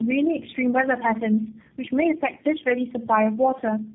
really extreme weather patterns which may affect this ready supply of water